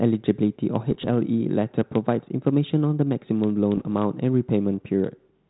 Eligibility or H L E letter provides information on the maximum loan amount and repayment period